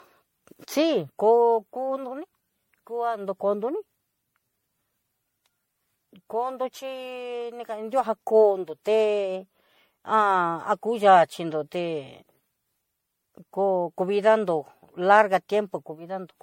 sí koo kundo ní, kuando kondo ní kondo chí nikadanrua já kondo té uya'a xhinró té ko ko vidandó larga tiempo ku vidando